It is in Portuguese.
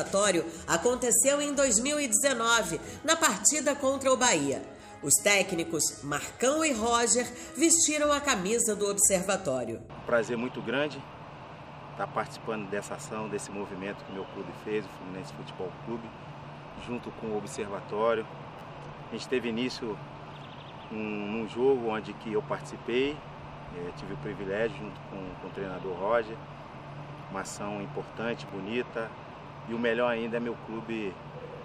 aconteceu em 2019, na partida contra o Bahia. Os técnicos Marcão e Roger vestiram a camisa do Observatório. Prazer muito grande estar participando dessa ação, desse movimento que o meu clube fez, o Fluminense Futebol Clube, junto com o Observatório. A gente teve início num jogo onde que eu participei, é, tive o privilégio junto com, com o treinador Roger, uma ação importante, bonita, e o melhor ainda é meu clube